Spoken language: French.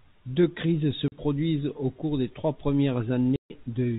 Deux crises se produisent au cours des trois premières années de